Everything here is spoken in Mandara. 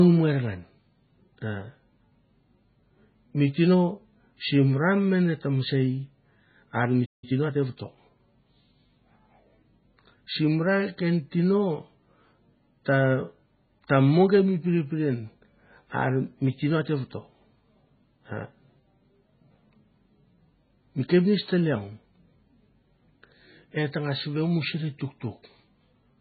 morngan ah mi tino te voto ah mi tino sim ran ment ta mesei ol mi ar mi tino a te voto, sim ra ken tino ta ta mong go mi pire piren mi tino ate voto ah mi kepnets ta leong at tangas vemusuri tuktuk,